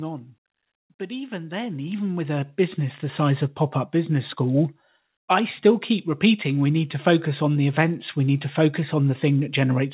on but even then even with a business the size of pop up business school I still keep repeating we need to focus on the events, we need to focus on the thing that generates